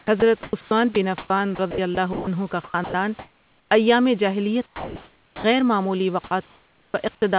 حضرت عثمان بن عفان رضی اللہ عنہ کا خاندان ایام جاہلیت میں غیر معمولی وقعت و اقتدار